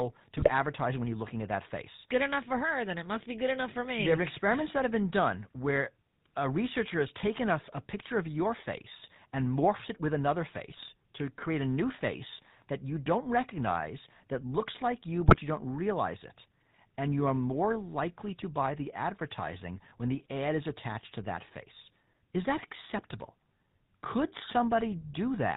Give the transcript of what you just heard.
to advertising when you're looking at that face. Good enough for her, then it must be good enough for me. There are experiments that have been done where a researcher has taken a, a picture of your face and morphed it with another face to create a new face that you don't recognize, that looks like you, but you don't realize it and you are more likely to buy the advertising when the ad is attached to that face. Is that acceptable? Could somebody do